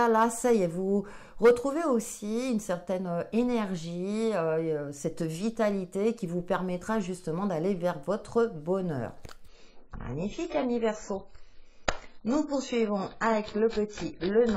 là, ça y est, vous retrouvez aussi une certaine euh, énergie, euh, euh, cette vitalité qui vous permettra justement d'aller vers votre bonheur. Magnifique, ami Verseau. Nous poursuivons avec le petit Le